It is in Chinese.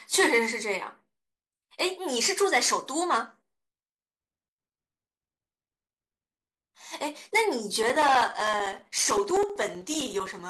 确实是这样。哎，你是住在首都吗？哎，那你觉得呃，首都本地有什么